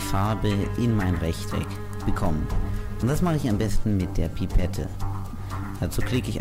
Farbe in mein Rechteck bekommen. Und das mache ich am besten mit der Pipette. Dazu also klicke ich